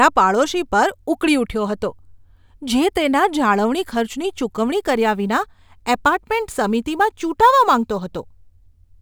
પાડોશી પર ઉકળી ઉઠ્યો હતો, જે તેના જાળવણી ખર્ચની ચૂકવણી કર્યા વિના એપાર્ટમેન્ટ સમિતિમાં ચૂંટાવા માંગતો હતો.